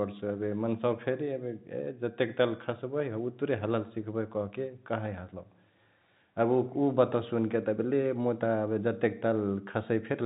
बड्सु, एबे मन्सवा फेरी एबे ए जतेक ताल खसबही उतुरे हलहाली सिखबही कहके कहै हलौ । एबे उ बतवा सुन्के त एबे ले मुइ त एबे जतेक ताल खसै फेरी